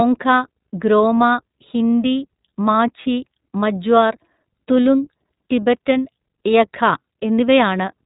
Dzongkha, Groma, Hindi, Majhi, Majwar, Thulung, Tibetan, Yakha എന്നിവയാണ്